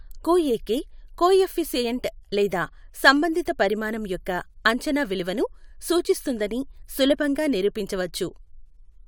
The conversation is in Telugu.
కుఎకె కొఎఫ్ఫిసిఎంట్ లేదా సంబంధిత పరిమాణం యొక్క అంచనా విలువను సూచిస్తుందని సులభంగా నిరూపించవచ్చు.